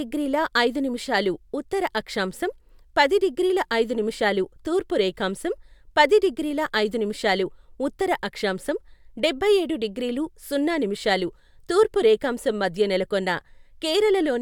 డిగ్రీల ఐదు నిముషాలు ఉత్తర అక్షాంశం, పది డిగ్రీల ఐదు నిముషాలు తూర్పు రేఖాంశం, పది డిగ్రీల ఐదు నిముషాలు ఉత్తర అక్షాంశం, డబ్బైఏడు డిగ్రీలు సున్నా నిముషాలు తూర్పు రేఖాంశం మధ్య నెలకొన్న కేరళలోని